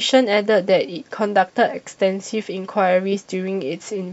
added that it conducted extensive inquiries during its